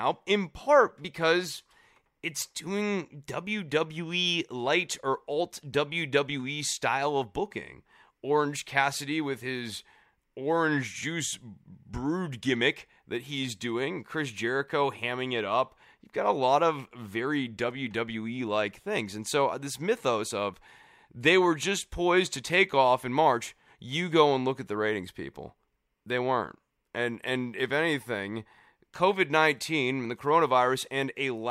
now, in part because it's doing WWE light or alt WWE style of booking. Orange Cassidy with his orange juice brewed gimmick that he's doing, Chris Jericho hamming it up. You've got a lot of very WWE like things. And so, uh, this mythos of they were just poised to take off in March, you go and look at the ratings, people. They weren't. And and if anything, COVID 19, the coronavirus, and a